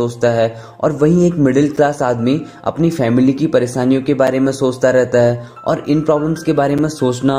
सोचता है और वहीं एक मिडिल क्लास आदमी अपनी फैमिली की परेशानियों के बारे में सोचता रहता है और इन प्रॉब्लम्स के बारे में सोचना